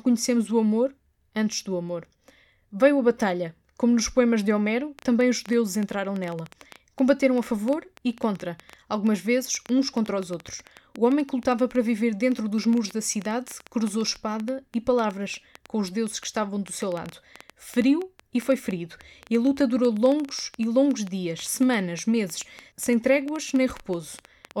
conhecemos o amor antes do amor. Veio a batalha, como nos poemas de Homero, também os deuses entraram nela. Combateram a favor e contra, algumas vezes uns contra os outros. O homem que lutava para viver dentro dos muros da cidade cruzou espada e palavras com os deuses que estavam do seu lado. Feriu e foi ferido, e a luta durou longos e longos dias, semanas, meses, sem tréguas nem repouso.